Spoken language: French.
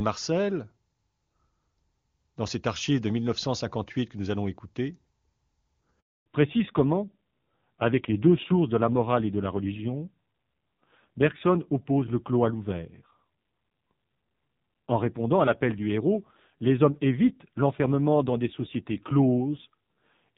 Marcel, dans cet archive de 1958 que nous allons écouter, précise comment, avec les deux sources de la morale et de la religion, Bergson oppose le clos à l'ouvert. En répondant à l'appel du héros, les hommes évitent l'enfermement dans des sociétés closes